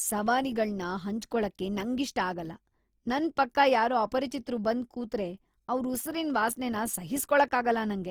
ಸವಾರಿಗಳ್ನ ಹಂಚ್ಕೊಳಕ್ಕೆ ನಂಗಿಷ್ಟ ಆಗಲ್ಲ. ನನ್‌ ಪಕ್ಕ ಯಾರೋ ಅಪರಿಚಿತ್ರು ಬಂದ್ ಕೂತ್ರೆ ಅವ್ರ್‌ ಉಸಿರಿನ್‌ ವಾಸ್ನೆನ ಸಹಿಸ್ಕೊಳಕ್ಕಾಗಲ್ಲ ನಂಗೆ.